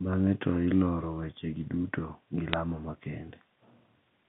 Bang`e to iloro wechegi duto gi lamo makende.